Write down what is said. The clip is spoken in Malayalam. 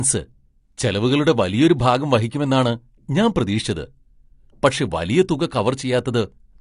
ചെലവുകളുടെ വലിയൊരു ഭാഗം വഹിക്കുമെന്നാണ് ഞാൻ പ്രതീക്ഷിച്ചത്. പക്ഷെ വലിയ തുക കവർ ചെയ്യാത്തത്